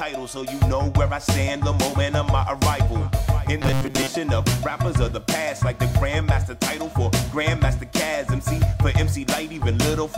title so you know where I stand the moment of my arrival. In the tradition of rappers of the past, like the Grandmaster title for Grandmaster Cash for MC Lyte, even little for